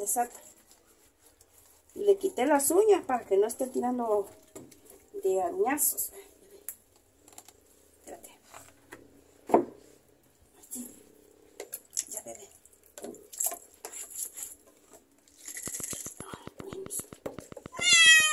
les saca. Y le quité las uñas para que no esté tirando de arañazos.